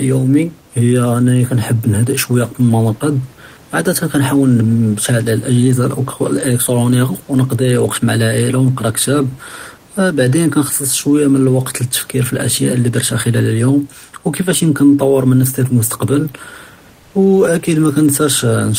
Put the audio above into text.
אליומי היא אנני כּנחב נהדע שׁוּיַא קבל מא נרקּד עאדתן כּנחאוול נבעד עלא אלאגְ'הִזה אלאִלֶכתרונִיַה ונקּצִי וקת מעא אלעאִלה ונקּרא כּתאב ובעדִין כּנחַ'סִס שׁוּיַא וקת לתפכִּיר פאלאשיא אללי דרתהא חְ'לָאל אליום וכּפאש יומכּן נטוּר מן נפסי פאלמסתקּבּל ואכִּיד מא כּנְסאש נְשְכּר